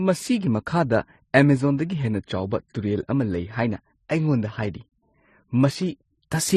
ꯃꯁꯤꯒꯤ ꯃꯈꯥꯗ ꯑꯦꯃꯥꯖꯣꯟꯗꯒꯤ ꯍꯦꯟꯅ ꯆꯥꯎꯕ ꯇꯨꯔꯦꯜ ꯑꯃ ꯂꯩ ꯍꯥꯏꯅ ꯑꯩꯉꯣꯟꯗ ꯍꯥꯏꯔꯤ ꯫ ꯃꯁꯤ ꯇꯁꯦꯡꯅ